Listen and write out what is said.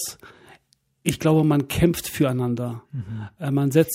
ich glaube, man kämpft füreinander. Mhm. Äh, man setzt